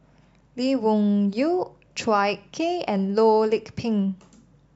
Lee Wung Yew Chua Kay and Loh Lik Peng